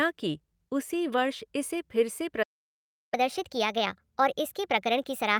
हालांकि, उसी वर्ष इसे फिर से प्रदर्शित किया गया और इसके प्रकरण की सराहना